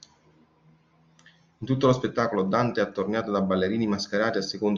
In tutto lo spettacolo Dante è attorniato da ballerini mascherati a seconda